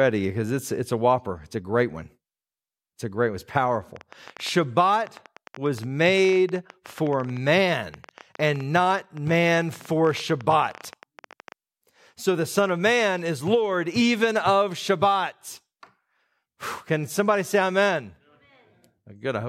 ready, because it's, it's a whopper. It's a great one. It's a great one. It's powerful. Shabbat was made for man and not man for Shabbat. So the Son of Man is Lord even of Shabbat. Can somebody say amen? amen? Good. I